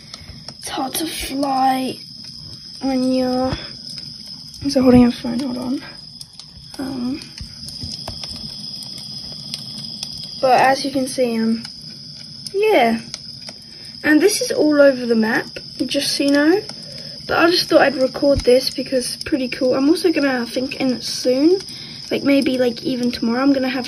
it's hard to fly when you're, so holding a phone, hold on. Um, but as you can see, um, yeah. And this is all over the map, just so you know. So I just thought I'd record this because it's pretty cool. I'm also going to, think, in soon. Like, maybe, like, even tomorrow, I'm going to have